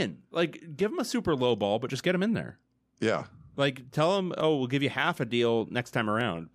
Like, give them a super low ball, but just get them in there. Yeah. Like, tell them, oh, we'll give you half a deal next time around,